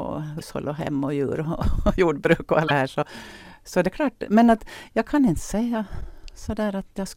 och hushåll och hem och djur och, och jordbruk och här. Så, så det är klart, men att jag kan inte säga sådär att jag